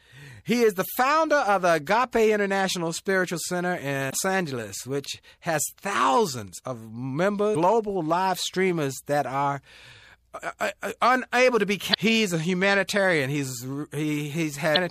He is the founder of the Agape International Spiritual Center in Los Angeles, which has thousands of members global live streamers that are uh, uh, uh unable to be counted. He's a humanitarian. He's he, he's had humanitarian